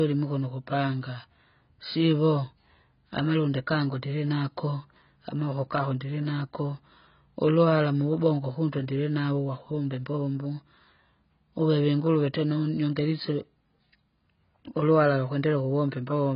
lueri muko nukupanga, sivo amalundi kangu ndirinako, amavoko kako ndirinako, uluhara muvubongo kuntwe ndirinava vakuvomba imbombo! uvewe inguruwe tena unyongerisye, uluhara lukwendelea ukuvomba imbombo